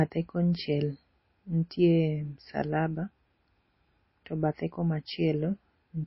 bathe konchiel ntie msalaba to bathe komachielo